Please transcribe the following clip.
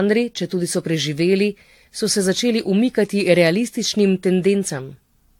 Žanri, četudi so preživeli, so se začeli umikati realističnim tendencam.